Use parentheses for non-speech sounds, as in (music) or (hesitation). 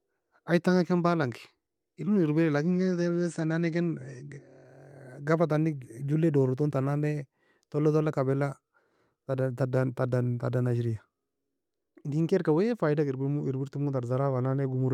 ayi tanga ken bala engi owen erbraie لكن (hesitation) tan nan ne ken kaba (hesitation) tany erbaire erbaire temoue mo ter زرافة nan nae ken (hesitation) gafa tani july doro ton tan nan nae kaba tanig July doro tone toula kabeia tadan tadan tadan ashriea dean keel wae فايدة ga erbaire mo ter زرافة nan ne gomur